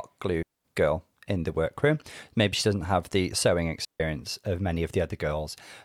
hot glue girl in the workroom. Maybe she doesn't have the sewing experience of many of the other girls.